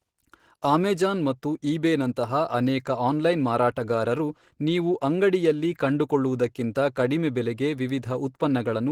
Amazon ಮತ್ತು eBay ನಂತಹ ಅನೇಕ ಆನ್ಲೈನ್ ಮಾರಾಟಗಾರರು, ನೀವು ಅಂಗಡಿಯಲ್ಲಿ ಕಂಡುಕೊಳ್ಳುವುದಕ್ಕಿಂತ ಕಡಿಮೆ ಬೆಲೆಗೆ ವಿವಿಧ ಉತ್ಪನ್ನಗಳನ್ನು